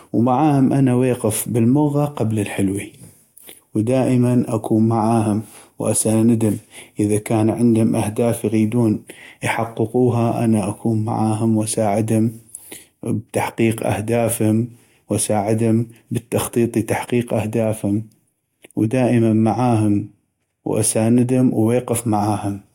ومعاهم انا ويقف بالمغه قبل الحلوي ودائماً اكون معاهم واساندم ، اذا كان عندم اهداف يغيدون يحققوها أنا اكون معاهم واساعدم بتحقيق أهدافم واساعدم بالتخطيط لتحقيق اهدافم، ودائماً معاهم واساندم و ويقف معاهم